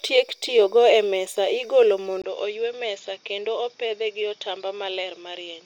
otiek tiyo go e mesa igolo mondo oywe mesa kendo opedhe gi otambaa maler marieny